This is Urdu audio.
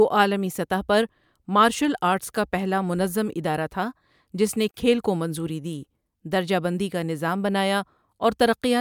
وہ عالمی سطح پر مارشل آرٹس کا پہلا منظم ادارہ تھا جس نے کھیل کو منظوری دی، درجہ بندی کا نظام بنایا، اور ترقیاتی